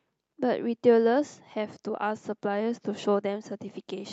but retailers have to ask suppliers to show them certification